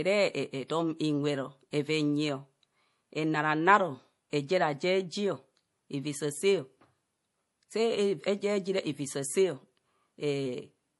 re e e et etom inweru evee nyi enaranaro, ejrajeji evee saasaa o seeje jire evaa esaasuao er